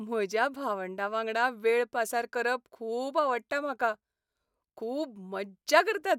म्हज्या भावंडां वांगडा वेळ पासार करप खूब आवडटा म्हाका. खूब मज्जा करतात